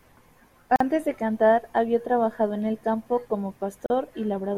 Antes de cantar había trabajado en el campo como pastor y labrador.